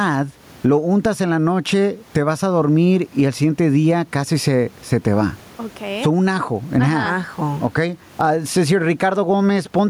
lo untas en la noche, te vas a dormir y al siguiente día casi se, te va. Okay. un ajo, en ajo. Okay. Ah, Ricardo Gómez, ponte